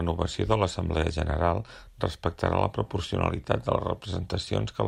renovació de l'assemblea general respectarà la proporcionalitat de les representacions que